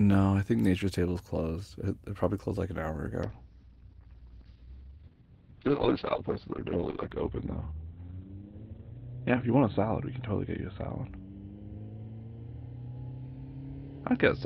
no, I think Nature's Table is closed. It, it, probably closed like an hour ago. There's other salad places that are totally like open though. Yeah, if you want a salad, we can totally get you a salad. I'd get a